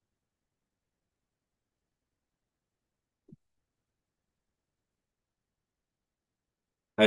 As